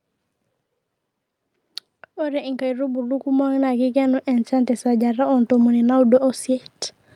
ore inkaitubulu kumok naa kikenu enchan te sajata oo ntomoni naudo oisiet